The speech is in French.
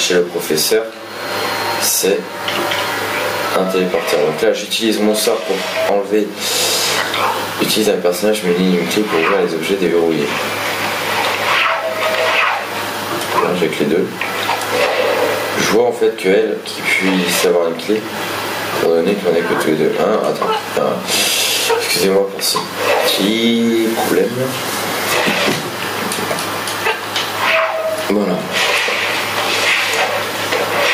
le professeur, c'est un téléporteur. Donc là, j'utilise mon sort pour enlever. J'utilise un personnage, mais une clé pour ouvrir les objets déverrouillés. j'ai que les deux. Je vois en fait que elle, qui puisse avoir une clé, étant donné qu'il n'y en a que tous les deux. Hein, attends. Excusez-moi pour ce petit problème. Voilà.